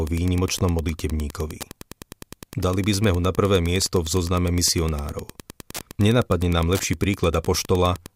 o výnimočnom modlitebníkovi. Dali by sme ho na prvé miesto v zozname misionárov. Nenapadne nám lepší príklad apoštola